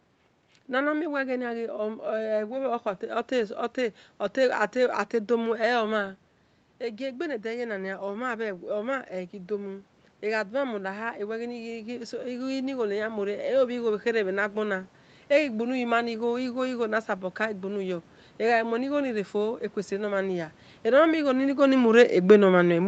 nanu mie ghe ewu bhor khor ate domu elota elota domu bhenede ghiyenania omhan olagh domu ooo but oselobua ghi dor guan yu wo vien wedor kere otaghdor ladian wel na gha zehon wina zewe enotani wel gha zehon wina zeme ghele but wel nagha omhan na zeegbe mhin negbele gien